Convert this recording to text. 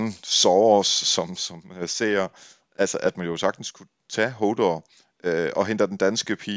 sove os som, som ser, altså at man jo sagtens kunne tage Hodor øh, og hente den danske